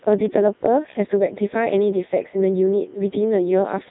A developer has to rectify any defects in the units within A year after